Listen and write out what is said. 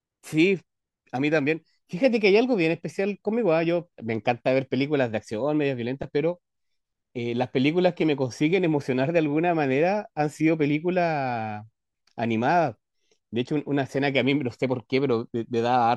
Sí, a mí también. Fíjate que hay algo bien especial conmigo. ah, Yo me encanta ver películas de acción, medias violentas, pero eh, las películas que me consiguen emocionar de alguna manera han sido películas animadas. De hecho, un- una escena que a mí no sé por qué, pero me, me da